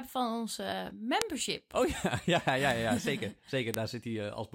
van onze membership. Oh ja, ja, ja, ja zeker. zeker. Daar zit hij eh, als